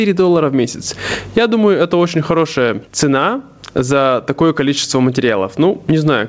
доллара в месяц. Я думаю, это очень хорошая цена за такое количество материалов. Ну, не знаю,